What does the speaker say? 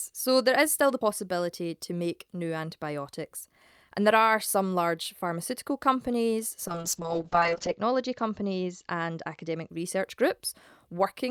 so there is still the possibility to make new antibiotics. And there are some large pharmaceutical companies, some small biotechnology companies, and academic research groups working